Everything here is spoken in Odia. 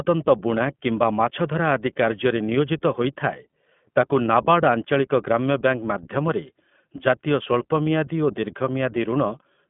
ହସ୍ତତନ୍ତ ବୁଣା କିମ୍ବା ମାଛଧରା ଆଦି କାର୍ଯ୍ୟରେ ନିୟୋଜିତ ହୋଇଥାଏ ତାକୁ ନାବାର୍ଡ଼ ଆଞ୍ଚଳିକ ଗ୍ରାମ୍ୟବ୍ୟାଙ୍କ୍‌ ମାଧ୍ୟମରେ ଜାତୀୟ ସ୍ଵଳ୍ପମିଆଦୀ ଓ ଦୀର୍ଘମିଆଦୀ ଋଣ